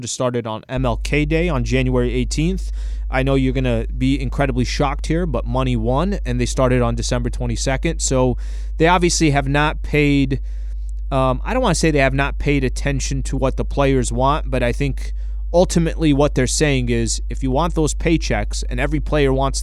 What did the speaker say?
have started on MLK Day on January 18th. I know you're going to be incredibly shocked here, but money won and they started on December 22nd. So they obviously have not paid um, I don't want to say they have not paid attention to what the players want, but I think ultimately what they're saying is if you want those paychecks and every player wants